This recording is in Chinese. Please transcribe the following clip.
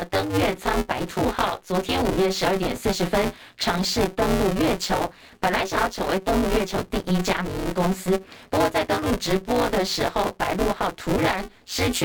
登月舱白兔号，昨天午夜十二点四十分尝试登陆月球。本来想要成为登陆月球第一家民营公司，不过在登陆直播的时候，白鹿号突然失去